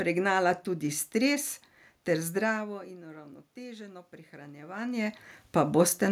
pregnala tudi stres, ter zdravo in uravnoteženo prehranjevanje, pa boste